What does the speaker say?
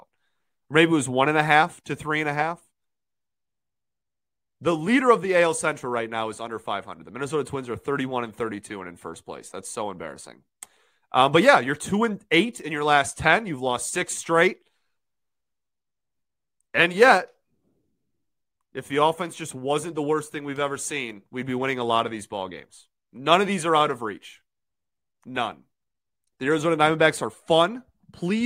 Maybe it was one and a half to three and a half. The leader of the AL Central right now is under 500. The Minnesota Twins are 31 and 32 and in first place. That's so embarrassing. Um, but yeah, you're two and eight in your last 10. You've lost six straight. And yet, if the offense just wasn't the worst thing we've ever seen, we'd be winning a lot of these ball games. None of these are out of reach. None. The Arizona Diamondbacks are fun. Please